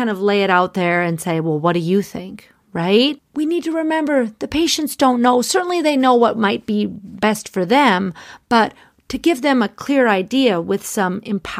kind of lay it out there and say, Well, what do you think? right? We need to remember the patients don't know. Certainly, they know what might be best for them, but to give them a clear idea with some